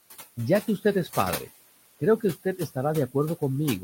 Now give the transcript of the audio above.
ya que usted es padre, creo que usted estará de acuerdo conmigo